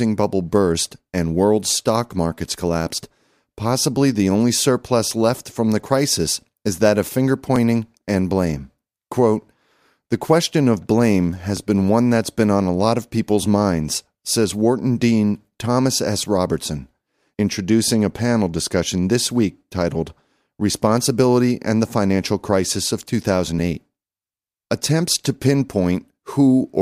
bubble burst and world stock markets collapsed, possibly the only surplus left from the crisis is that of finger pointing and blame. Quote, the question of blame has been one that's been on a lot of people's minds, says Wharton Dean Thomas S. Robertson, introducing a panel discussion this week titled Responsibility and the Financial Crisis of 2008. Attempts to pinpoint who or